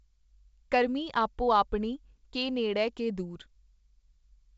ਕਰਮੀ ਆਪੋ ਆਪਣੀ ਕੇ ਨੇੜੈ ਕੇ ਦੂਰਿ।